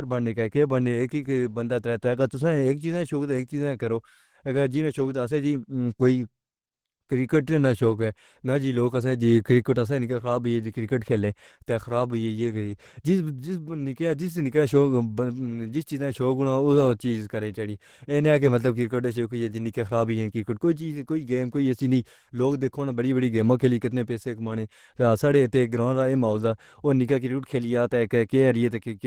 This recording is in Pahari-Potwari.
بننے کہ کے بنے ایک ایک بندہ رہتا ہے تساں ایک چیز نہ شوق ہے ایک چیز نہ کرو اگر جی نہ شوق ہے اسے جی کوئی کرکٹ نہ شوق ہے نا جی لوگ کہتے ہیں جی کرکٹ سے نکلے خواب ہے یہ کرکٹ کھیلیں تاکہ خواب ہے یہ کہہ کے جس سے نکلے جس سے نکلے شوق بن جس چیز کا شوق ہونا اُس اَ چیز کریے چھڑی ہے کہ مطلب کرکٹ سے نکلے جی نکلے خواب ہی ہے کرکٹ کوئی چیز کوئی گیم کوئی ایسی نہیں لوگ دیکھو نا بڑی بڑی گیم کھلی کتنے پیسے کمائیے تاکہ ساڑے تے گراؤنڈ راہ ماوزہ وہ نکلے کرکٹ کھلیا تا کہ کہے رہی ہے کہ